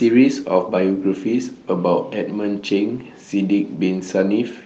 series of biographies about Edmund Cheng Sidek Bin Saniff